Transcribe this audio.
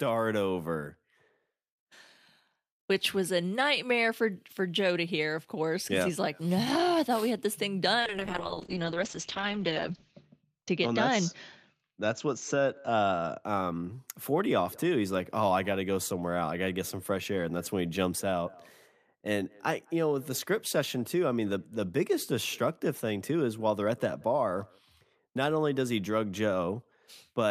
Start over. Which was a nightmare for for Joe to hear, of course, because yeah. he's like, "No, I thought we had this thing done, and I had all you know the rest of this time to to get well, done. That's, what set uh, um, 40 off too. He's like, oh, I got to go somewhere out. I got to get some fresh air. And that's when he jumps out. And I, you know, with the script session too, I mean, the, the biggest destructive thing too is while they're at that bar, not only does he drug Joe, but